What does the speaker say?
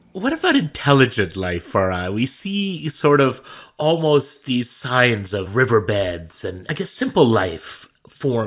What about intelligent life, Farah? We see sort of almost these signs of riverbeds and I guess simple life forms